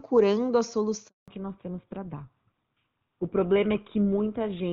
procurando a solução que nós temos para dar. O problema é que muita